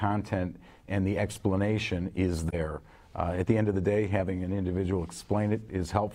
content and the explanation is there. Uh, at the end of the day, having an individual explain it is helpful,